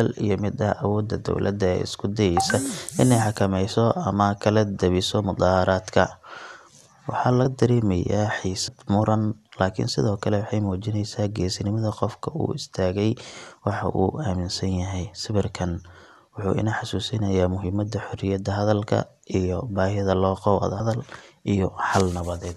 iyo mid ah awoodda dowladda ee isku dayaysa in ay xakameyso ama kala daabiso mudaharaadka. Waxaa laga dareemayaa xiisad, muran, laakiin sidoo kale waxay muujinaysaa geesinimada qofka u istaagay waxa uu aaminsan yahay. Sawirkan wuxuu inoo xasuusinayaa muhiimadda xorriyadda hadalka iyo baahida loo qabo wadahadal iyo xal nabadeed.